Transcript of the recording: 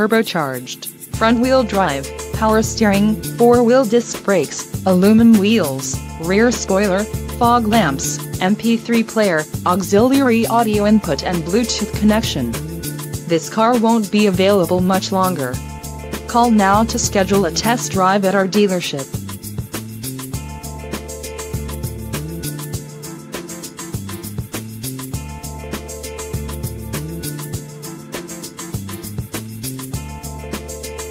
turbocharged, front-wheel drive, power steering, four-wheel disc brakes, aluminum wheels, rear spoiler, fog lamps, MP3 player, auxiliary audio input and Bluetooth connection. This car won't be available much longer. Call now to schedule a test drive at our dealership.